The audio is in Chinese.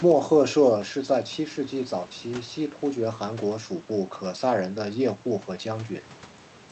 莫贺设是在七世纪早期西突厥汗国属部可萨人的叶护和将军。